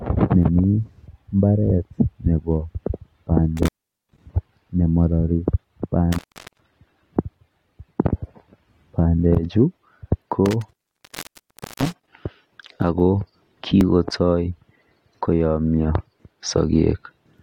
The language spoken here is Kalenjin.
nemiii mbareet nebo bandeek nemoroi bandeek, bandeek chu ko ago kigotoi koyomyo sageek,